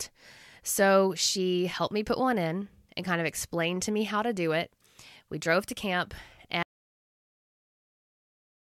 So she helped me put one in and kind of explained to me how to do it. We drove to camp, and